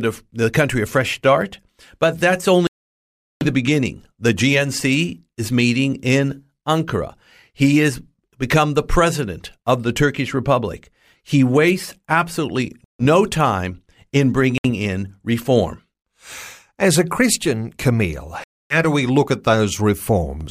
a, the country a fresh start. But that's only the beginning. The GNC is meeting in Ankara. He has become the president of the Turkish Republic. He wastes absolutely no time in bringing in reform. As a Christian, Camille, how do we look at those reforms?